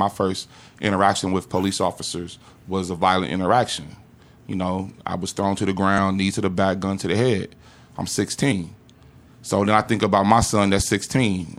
My first interaction with police officers was a violent interaction. You know, I was thrown to the ground, knee to the back, gun to the head. I'm 16. So then I think about my son that's 16